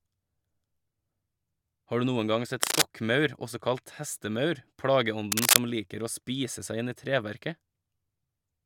Har du noen gang sett stokkmaur, også kalt hestemaur, plageånden som liker å spise seg inn i treverket?